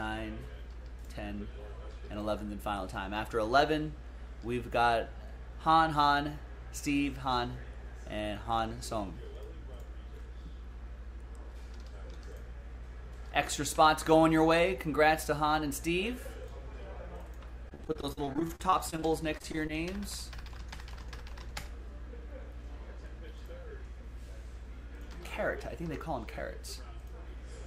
nine, ten, and 11th and final time. After 11, we've got Han Han, Steve Han, and Han Song. Extra spots going your way. Congrats to Han and Steve. We'll put those little rooftop symbols next to your names. carrot. I think they call them carrots.